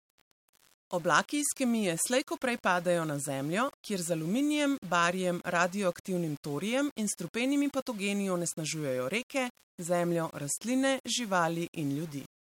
Oblaki iz kemije slej ko prej padejo na zemljo, kjer z aluminijem, barijem, radioaktivnim torijem in strupenimi patogeni onesnažujejo reke, zemljo, rastline, živali in ljudi.